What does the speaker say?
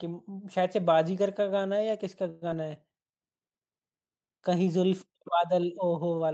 की शायद से बाजीगर का गाना है या किसका गाना है कहीं जुल्फ बादल ओहो